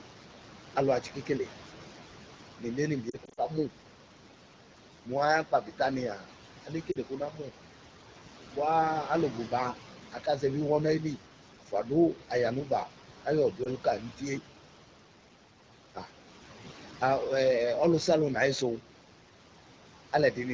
aluatsi kekele nemie nemie kukamu. Muaya kpavita nia anekele kunamu; buaa alubʋba akaʒɛvi uwɔ nayili fuadu ayanuva ayɔ duɛlukaɛ nutie. Aa aɔɛɛ ɔlusiala nayisu. Alɛdini